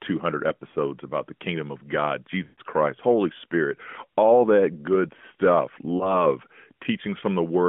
200 episodes about the kingdom of God, Jesus Christ, Holy Spirit, all that good stuff, love, teachings from the Word